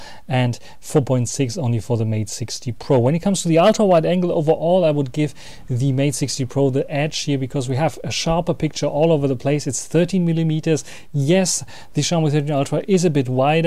and 4.6 only for the Mate 60 Pro. When it comes to the ultra wide angle overall, I would give the Mate 60 Pro the edge here because we have a sharper picture all over the place. It's 13 millimeters. Yes, the Xiaomi 13 Ultra is a bit wider,